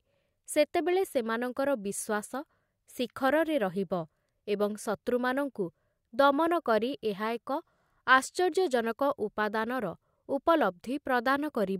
ସେତେବେଳେ ସେମାନଙ୍କର ବିଶ୍ୱାସ ଶିଖରରେ ରହିବ ଏବଂ ଶତ୍ରୁମାନଙ୍କୁ ଦମନ କରି ଏହା ଏକ ଆଶ୍ଚର୍ଯ୍ୟଜନକ ଉପାଦାନର ଉପଲବ୍ଧି ପ୍ରଦାନ କରିବ